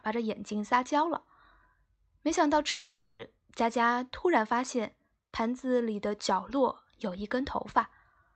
巴着眼睛撒娇了。没想到这佳佳突然发现盘子里的角落有一根头发。